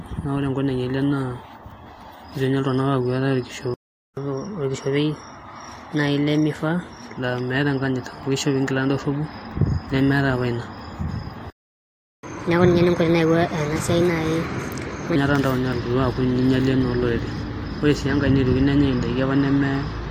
naa ore enkop nainyiala naa eetuo inye iltung'anak aaku keeta orkishopo, orkishopoi naai lemifaa laa meeta enkanyit amu kishopi nkilani dorropu nemeetae apa ina neeku ninye naa enkoitoi nayaua ena siai naai emanyatta oontaoni aaku inyialie naa olorere ore sii enkae neetuoki nenyai ndaiki